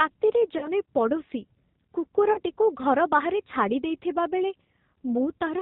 ରାତିରେ ଜଣେ ପଡ଼ୋଶୀ କୁକୁରଟିକୁ ଘର ବାହାରେ ଛାଡ଼ିଦେଇଥିବାବେଳେ ମୁଁ ତା'ର